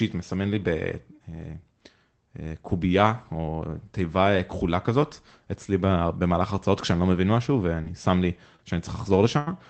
מסמן לי ב... אה, קובייה או תיבה כחולה כזאת אצלי במהלך הרצאות כשאני לא מבין משהו ואני שם לי שאני צריך לחזור לשם.